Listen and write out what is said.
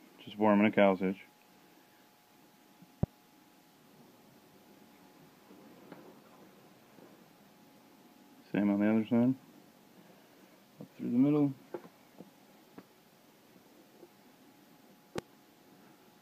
Just warming a cow's edge. Up through the middle.